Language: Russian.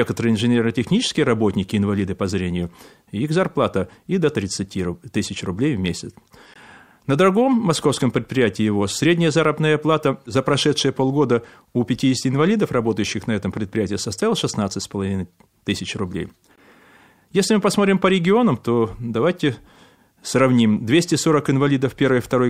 некоторые инженерно-технические работники, инвалиды по зрению, их зарплата и до 30 тысяч рублей в месяц. На дорогом московском предприятии его средняя заработная плата за прошедшие полгода у 50 инвалидов, работающих на этом предприятии, составила 16,5 тысяч рублей. Если мы посмотрим по регионам, то давайте сравним. 240 инвалидов первой и второй